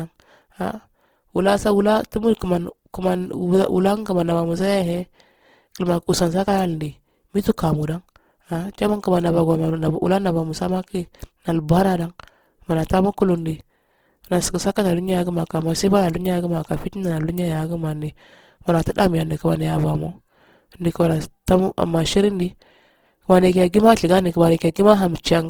yablndaa’ wulasa wulatumul kiman wula laimanyazahelailman sahee kilma kusan yahendi wiltu kamidun han timiyakiman wulanyabasaake dabinida kimaniya tamulkulundi kinaskisa kaledo nyika masibanado nyinkafintahun, nyi yagagimandi yiyamanne nyiyatatunmiyancle kimaniya yibamu ndi kimaniya tunbamo ashirdikimaniya yaggima ashinde kimani yaggima humcharghro